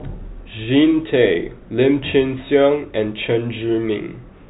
Jean Tay Lim Chin Siong and Chen Zhiming